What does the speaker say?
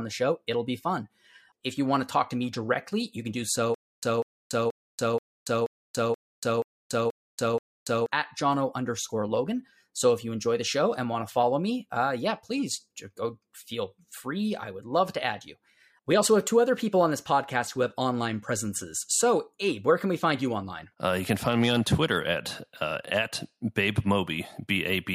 the show. It'll be fun. If you want to talk to me directly, you can do so at jono underscore logan. So if you enjoy the show and want to follow me, uh, yeah, please go feel free. I would love to add you. We also have two other people on this podcast who have online presences. So, Abe, where can we find you online? Uh, you can find me on Twitter at uh, at Babe Moby, B A B